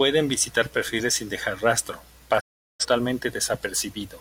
pueden visitar perfiles sin dejar rastro, pasando totalmente desapercibido.